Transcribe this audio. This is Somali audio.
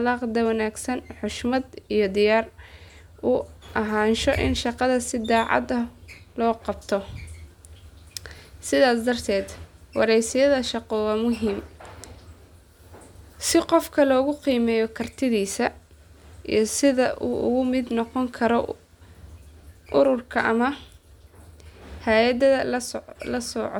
akhlaaqda wanaagsan, xushmad, iyo diyaar u ahaansho in shaqada si daacad ah loo qabto. Sidaas darteed, wareysiyada shaqo waa muhiim si qofka loogu qiimeeyo kartidiisa iyo sida uu uga mid noqon karo ururka ama hay’adda la codsaday.